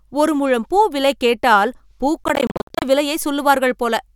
ஒரு மூலம் பூ விலை கேட்டால் பூக்கடை மொத்த விலையை சொல்லுவார்கள் போல.